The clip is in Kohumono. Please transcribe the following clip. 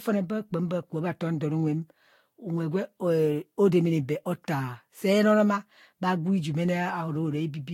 fofone bha kpaam bee kubho bhatim donunwe m, unwe gwe odamene bee ota, see nonoma bha gwu jumene lorora gwa bibii